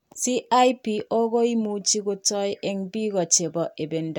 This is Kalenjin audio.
CIPO ko imuch ko toi eng' biko chebo ebendo